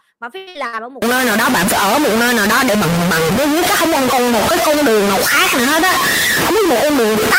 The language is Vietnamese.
bạn phải đi làm ở một nơi nào đó bạn phải ở một nơi nào đó để bằng bằng cái, cái không còn một cái con đường nào khác nữa hết á không có một con đường tắt